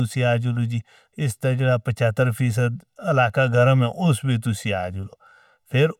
تسی آجو جی، اِس تگڑا پچھتر فیصد الا دا گھر وچ اُس بھی تسی آجو۔ فیر